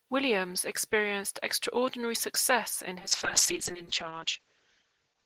Williams experienced extraordinary success in his first season in charge.